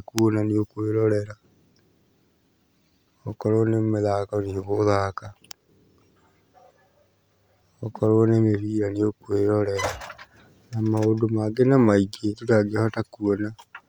kuona nĩũkwĩrorera, okorwo nĩ mĩthako nĩũgũthaka, okorwo nĩ mĩbira nĩũkwĩrorera. Na maũndũ mangĩ na maingĩ tũtangĩhota kuona